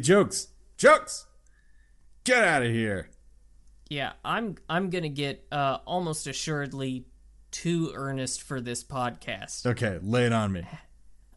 jokes, jokes, get out of here. Yeah, I'm I'm gonna get uh, almost assuredly too earnest for this podcast. Okay, lay it on me.